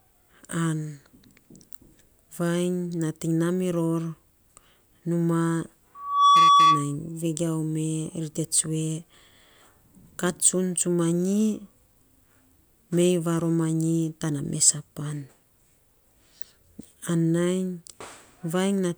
an vainy natiny naa miror numaa ri te nai vegiau mee, ri te tsue, kat tsun tsumanyi mei varomanyi tana mes a pan, an nainy vainy